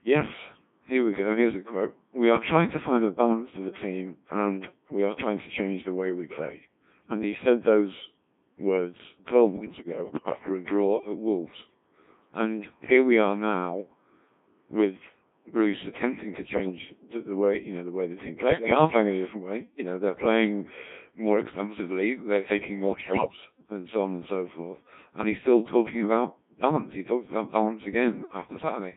Yes. Here we go. Here's a quote. We are trying to find a balance to the team and we are trying to change the way we play. And he said those words 12 months ago after a draw at Wolves. And here we are now with Bruce attempting to change the, the, way you know the way the team played. They are playing in a different way. You know they're playing more expansively. They're taking more shots and so on and so forth. And he's still talking about balance. He talked about balance again after Saturday.